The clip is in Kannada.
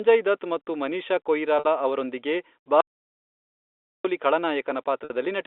ಸಂಜಯ್ ದತ್ ಮತ್ತು ಮನೀಷಾ ಕೊಯಿರಾಲಾ ಅವರೊಂದಿಗೆ ಬಾಘೀ ಪಂಚೋಲಿ ಖಳನಾಯಕನ ಪಾತ್ರದಲ್ಲಿ